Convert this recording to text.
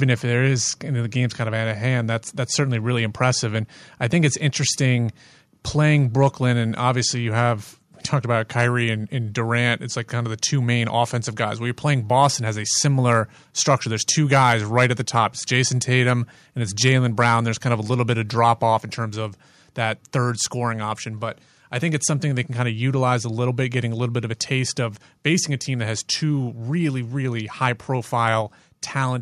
if there is, you know, the game's kind of out of hand, that's, that's certainly really impressive. And I think it's interesting playing Brooklyn, and obviously you have talked about Kyrie and, and, Durant. It's like kind of the two main offensive guys. Well, you're playing Boston has a similar structure. There's two guys right at the top. It's Jayson Tatum and it's Jaylen Brown. There's kind of a little bit of drop off in terms of that third scoring option, but I think it's something they can kind of utilize a little bit, getting a little bit of a taste of basing a team that has two really, really high profile talented